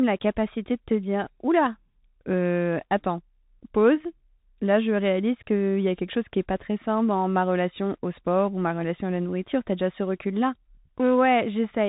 la capacité de te dire Oula, attends, pause. Là, je réalise qu'il y a quelque chose qui est pas très sain dans ma relation au sport ou ma relation à la nourriture. T'as déjà ce recul-là Ouais, j'essaye,